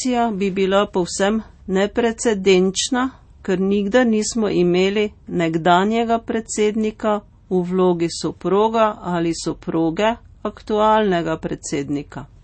bi bila povsem neprecedenčna, ker nikdar nismo imeli nekdanjega predsednika v vlogi soproga ali soproge aktualnega predsednika.